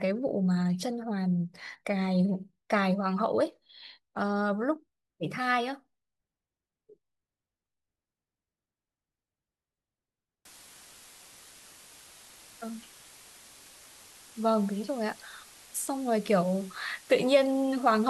cái vụ mà Chân Hoàn cài cài hoàng hậu ấy ờ, lúc phải thai á. Vâng, vâng, đúng rồi ạ. xong rồi kiểu tự nhiên hoàng